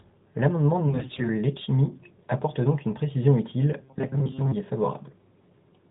L’amendement de Monsieur Letchimy apporte donc une précision utile : la commission y est favorable.